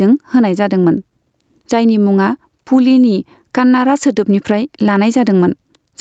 होनाय जादोंमोन, जायनि मुङा पुलिनि कान्नाडा सोदोबनिफ्राय लानाय जादोंमोन,